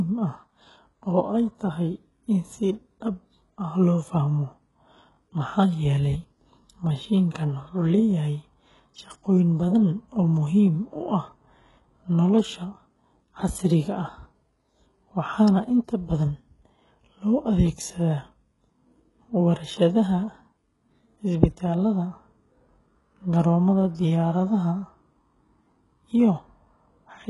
ah oo ay tahay in si dhab ah loo fahmo, maxaa yeelay mashiinkan wuxuu leeyahay shaqooyin badan oo muhiim u ah nolosha casriga ah, waxaana inta badan loo adeegsadaa warshadaha, isbitaallada, garoomada diyaaradaha, iyo